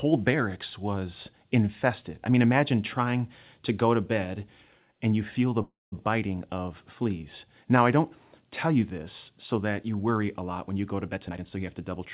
whole barracks was infested. I mean, imagine trying to go to bed and you feel the biting of fleas. Now, I don't tell you this so that you worry a lot when you go to bed tonight. And so you have to double,